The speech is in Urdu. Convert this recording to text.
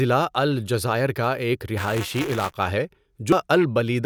ضلع الجزائر کا ایک رہائشی علاقہ ہے جو البلیدہ